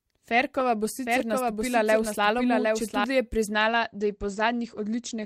Ferkova bo sicer nastopila le v slalomu, četudi je priznala, da ji po zadnjih odličnih